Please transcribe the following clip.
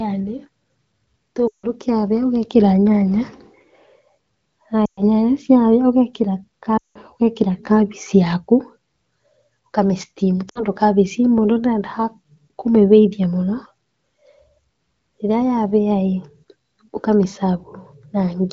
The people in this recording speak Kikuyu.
gĩtũngũrũ kĩahĩa ũgekĩra nyanya, haya nyanya cia ha ũgekĩra kabici yaku, ũkamĩ steam tondũ kabici mũndũ ndedaga kũmĩhĩithua mũno, rĩrĩa yahĩa ĩ, ũkamĩcabu na